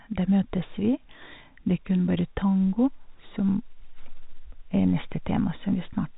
Der møtes vi, det er kun bare tango som eneste tema som vi snakker.